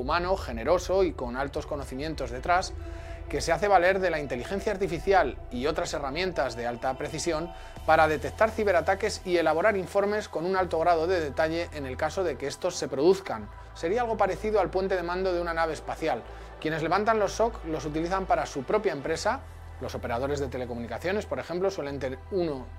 humano, generoso y con altos conocimientos detrás, que se hace valer de la inteligencia artificial y otras herramientas de alta precisión para detectar ciberataques y elaborar informes con un alto grado de detalle en el caso de que estos se produzcan. Sería algo parecido al puente de mando de una nave espacial. Quienes levantan los SOC los utilizan para su propia empresa los operadores de telecomunicaciones, por ejemplo, suelen tener uno